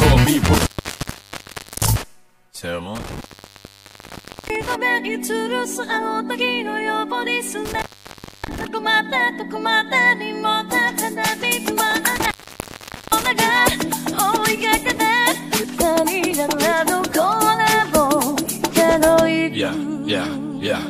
call, me Terror?